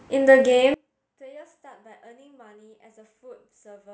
in the game players start by earning money as a food server